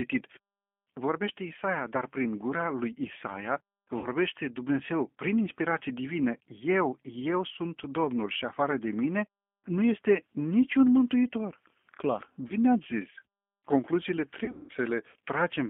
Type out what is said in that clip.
citit. Vorbește Isaia, dar prin gura lui Isaia vorbește Dumnezeu prin inspirație divină. Eu, eu sunt Domnul și afară de mine nu este niciun mântuitor. Clar. Bine ați zis. Concluziile trebuie să le tragem